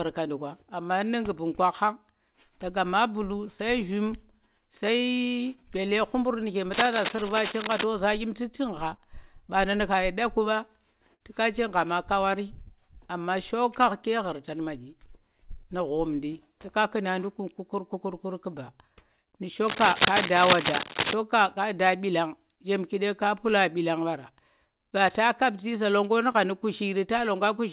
ngu̱rkandi kwang amma nu nbunkwang khan daga mabubu sai zhu̱m sai bale ghu̱ɓu̱r nuge muta za nsu̱rba chingho nto za ɗyim tu̱ chu̱ungha ɓanba nu̱ ka yi nda kuɓa tu̱ ko chu̱ngho ma kawari amma shoka ke nggu̱rtan manɗyi nu̱ ghumdi tu̱ ka nku̱na ɗu̱ku kukur kukor nku̱ shoka ka da wada shoka ka lbang jemkidek ka pulo pilang ɓaro bata kaptu̱ za Nongongha nu̱ kuzhiri ta lgona kuzhi